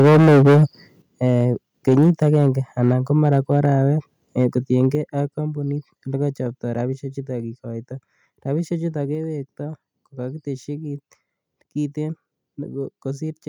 ko much ko kenyit akenge anan ko mara ko arawet, kotiengei ak kampunit le kochopta rabiisiechuto kikoito, rabiisiechuto kewektoi ko kakitesyi kiit kiten kosir che